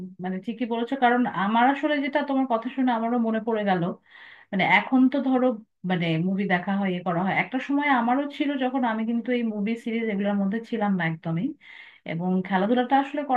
মানে ঠিকই বলেছো কারণ আমার আসলে যেটা তোমার কথা শুনে আমারও মনে পড়ে গেল মানে এখন তো ধরো মানে মুভি দেখা হয় ইয়ে করা হয় একটা সময় আমারও ছিল যখন আমি কিন্তু এই মুভি সিরিজ এগুলোর মধ্যে ছিলাম না একদমই এবং খেলাধুলাটা আসলে